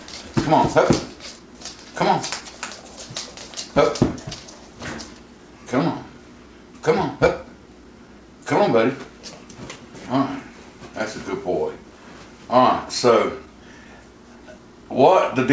Come on, Come on. Up. Come on. Come on. Up. Come on, buddy. All right. That's a good boy. All right. So what the